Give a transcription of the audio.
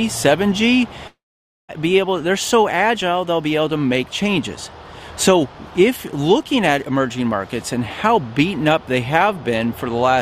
7G, be able, they're so agile, they'll be able to make changes. So if looking at emerging markets and how beaten up they have been for the last,